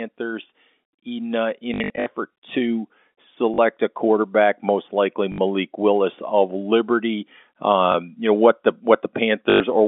Panthers in uh, in an effort to select a quarterback, most likely Malik Willis of Liberty. Um, you know what the what the Panthers or